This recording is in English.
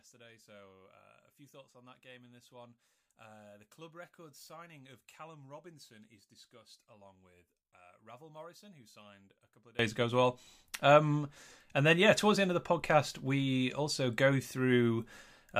yesterday, so uh, a few thoughts on that game in this one. Uh, the club record signing of Callum Robinson is discussed along with uh, Ravel Morrison, who signed a couple of days ago as well. Um, and then, yeah, towards the end of the podcast, we also go through